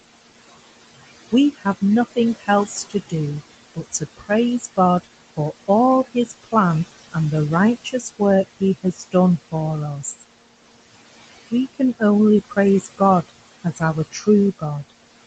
We have nothing else to do but to praise God for all his plan and the righteous work he has done for us. We can only praise God as our true God,